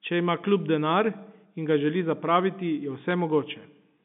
Če ima klub denar in ga želi zapraviti, je vse mogoče.